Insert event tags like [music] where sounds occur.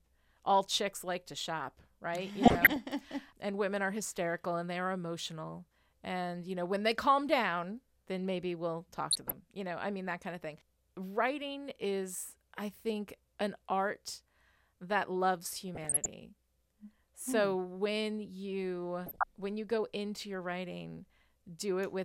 all chicks like to shop, right? You know, [laughs] and women are hysterical and they are emotional. And, you know, when they calm down, then maybe we'll talk to them. You know, I mean, that kind of thing. Writing is, I think, an art that loves humanity. So hmm. when you when you go into your writing, do it with